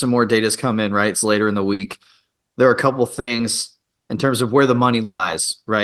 some more data's come in, right? It's later in the week. There are a couple things in terms of where the money lies, right?